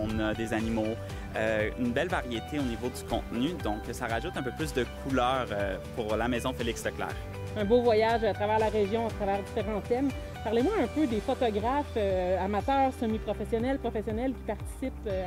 on a des animaux, euh, une belle variété au niveau du contenu, donc ça rajoute un peu plus de couleurs euh, pour la maison Félix Leclerc. Un beau voyage à travers la région, à travers différents thèmes. Parlez-moi un peu des photographes euh, amateurs, semi-professionnels, professionnels qui participent à